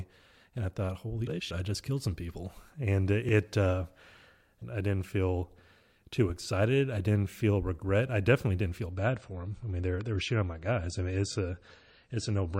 And I thought, holy shit, I just killed some people. And it, uh, I didn't feel too excited. I didn't feel regret. I definitely didn't feel bad for them. I mean, they are they were shit on my guys. I mean, it's a it's a no